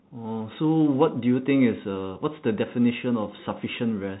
oh so what do you think is uh what's the definition of sufficient